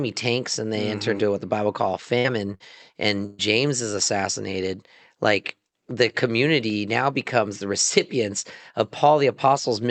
tanks and they mm-hmm. enter into what the bible call famine and James is assassinated, like the community now becomes the recipients of Paul the Apostle's